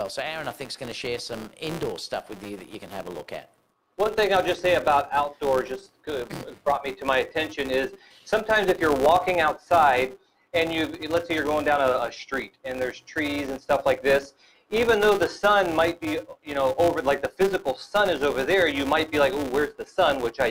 So Aaron, I think, is going to share some indoor stuff with you that you can have a look at. One thing I'll just say about outdoors just brought me to my attention is sometimes if you're walking outside and you let's say you're going down a, a, street and there's trees and stuff like this, even though the sun might be you know over like the physical sun is over there, you might be like, oh, where's the sun? Which I